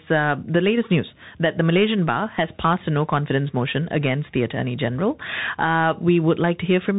uh, the latest news that the Malaysian Bar has passed a no confidence motion against the Attorney General. Uh, we would like to hear from